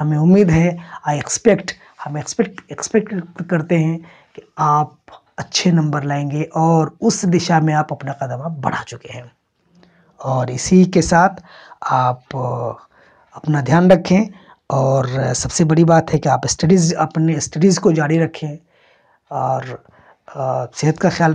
हमें उम्मीद है आई एक्सपेक्ट हम एक्सपेक्ट एक्सपेक्ट करते हैं कि आप अच्छे नंबर लाएंगे और उस दिशा में आप अपना कदम आप बढ़ा चुके हैं और इसी के साथ आप अपना ध्यान रखें और सबसे बड़ी बात है कि आप स्टडीज़ अपने स्टडीज़ को जारी रखें और सेहत का ख्याल